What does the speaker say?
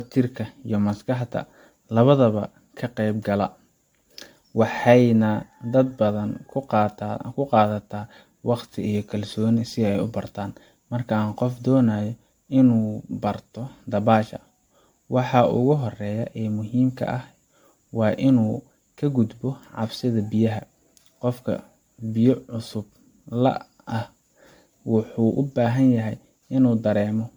jirka iyo maskaxda labadaba ka qaybgala, waxayna dad badan ku qaadataa waqti iyo kalsooni si ay u bartaan. Marka qof uu doonayo inuu barto dabaasha, waxa ugu horreeya ee muhiimka ah waa inuu ka gudbo cabsida biyaha. Qofka biyo cusub la ah wuxuu u baahan yahay inuu dareemo